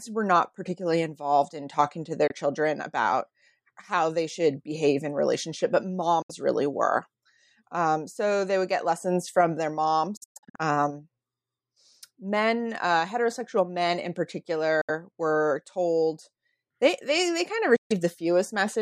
were not particularly involved in talking to their children about how they should behave in relationship, but moms really were. Um, so they would get lessons from their moms. Um, men, uh, heterosexual men in particular, were told they they they kind of received the fewest